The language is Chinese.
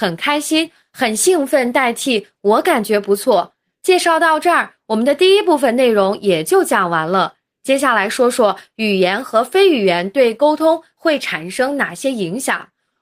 很开心、很兴奋”代替“我感觉不错”。介绍到这儿，我们的第一部分内容也就讲完了。接下来说说语言和非语言对沟通会产生哪些影响，